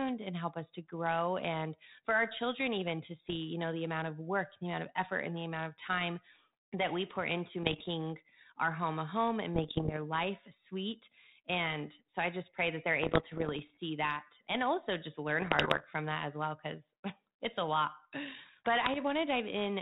and help us to grow. And for our children, even to see, you know, the amount of work, the amount of effort, and the amount of time that we pour into making our home a home and making their life sweet. And so I just pray that they're able to really see that and also just learn hard work from that as well, because it's a lot. But I want to dive